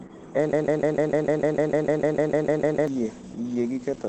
"""En oyie yie gi kethogi."